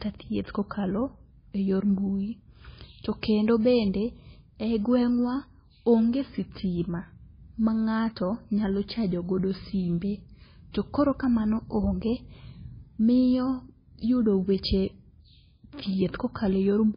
thieth kokalo e yor mbui. To kendo bende, e i gweng'wa onge sitima ma ng'ato nyalo chajogodo simbe to koro ka mano onge miyo yudo weche thieth kokalo e yor